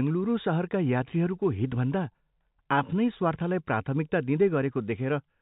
बेङ्गलुरू सहरका यात्रीहरूको हितभन्दा आफ्नै स्वार्थलाई प्राथमिकता दिँदै गरेको देखेर